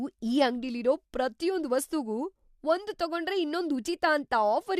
ಈ ಅಂಗ್ಡಿಲಿರೋ ಪ್ರತಿಯೊಂದ್ ವಸ್ತುಗೂ ಒಂದ್‌ ತಗೊಂಡ್ರೆ ಇನ್ನೊಂದ್‌ ಉಚಿತ ಅಂತ ಆಫ಼ರ್